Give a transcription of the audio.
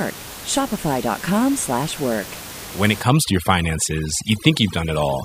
shopify.com/work. When it comes to your finances, you think you've done it all.